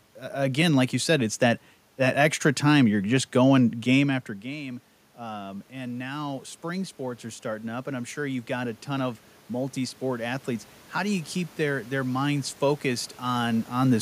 again, like you said, it's that that extra time you're just going game after game um, and now spring sports are starting up, and I'm sure you've got a ton of multi-sport athletes. How do you keep their their minds focused on on this